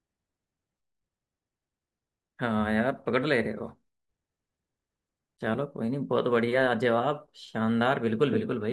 हाँ यार पकड़ ले रहे हो चलो कोई नहीं बहुत बढ़िया जवाब शानदार बिल्कुल बिल्कुल भाई